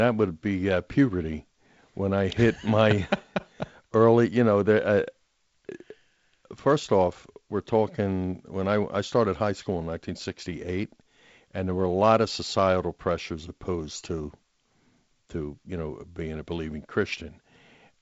that would be uh, puberty. When I hit my early, you know, the, uh, first off, we're talking when I, I started high school in 1968, and there were a lot of societal pressures opposed to, to you know, being a believing Christian.